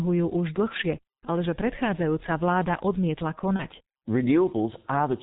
navrhujú už dlhšie, ale že predchádzajúca vláda odmietla konať. Renewables are the